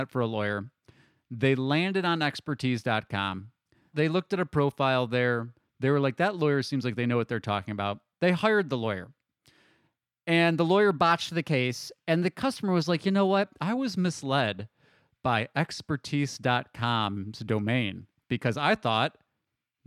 for a lawyer they landed on expertise.com. They looked at a profile there. They were like, that lawyer seems like they know what they're talking about. They hired the lawyer. And the lawyer botched the case. And the customer was like, you know what? I was misled by expertise.com's domain because I thought